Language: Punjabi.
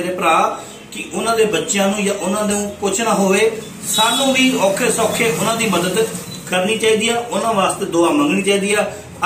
ਮੇਰੇ ਭਰਾ ਕਿ ਉਹਨਾਂ ਦੇ ਬੱਚਿਆਂ ਨੂੰ ਜਾਂ ਉਹਨਾਂ ਨੂੰ ਕੁਝ ਨਾ ਹੋਵੇ ਸਾਨੂੰ ਵੀ ਔਖੇ ਸੌਖੇ ਉਹਨਾਂ ਦੀ ਮਦਦ ਕਰਨੀ ਚਾਹੀਦੀ ਆ ਉਹਨਾਂ ਵਾਸਤੇ ਦੁਆ ਮੰਗਣੀ ਚਾਹੀਦੀ ਆ